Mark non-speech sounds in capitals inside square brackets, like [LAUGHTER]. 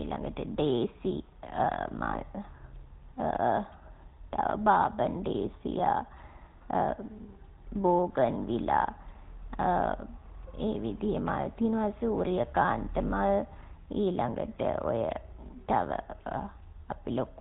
ඊළඟට ඩේසි [HESITATION] මල්. [HESITATION] තව බාබන්ඩේසියා [HESITATION] බෝගන්විලා. [HESITATION] ඒ විදිහේ මල් තියනවා. සුරියකාන්ත මල්. ඊළඟට ඔය තව අපි